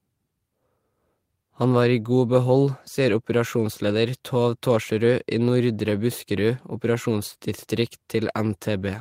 Han var i god behold , sier operasjonsleder Thov Thorsrud i Nordre Buskerud operasjonsdistrikt til NTB.